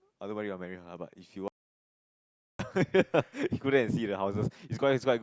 I don't know whether you want to marry her lah but if you want lah you go there and see the houses is is quite